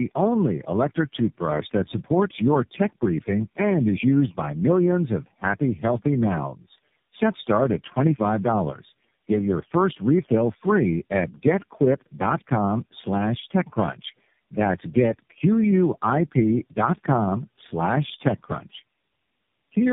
the only electric toothbrush that supports your tech briefing and is used by millions of happy, healthy mouths. Set start at $25. Get your first refill free at getquip.com slash techcrunch. That's getquip.com slash techcrunch. Here